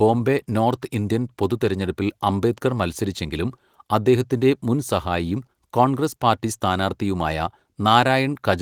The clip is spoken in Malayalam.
ബോംബെ നോർത്ത് ഇന്ത്യൻ പൊതുതെരഞ്ഞെടുപ്പിൽ അംബേദ്കർ മത്സരിച്ചെങ്കിലും അദ്ദേഹത്തിന്റെ മുൻ സഹായിയും കോൺഗ്രസ് പാർട്ടി സ്ഥാനാർത്ഥിയുമായ നാരായൺ